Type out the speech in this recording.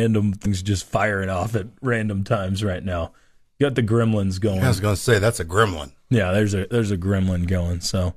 random things just firing off at random times right now. got the gremlins going. I was going to say that's a gremlin. Yeah, there's a there's a gremlin going. So,